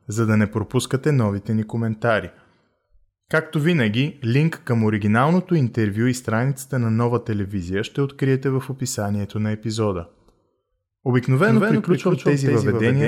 за да не пропускате новите ни коментари. Както винаги, линк към оригиналното интервю и страницата на нова телевизия ще откриете в описанието на епизода. Обикновено приключвам тези въведения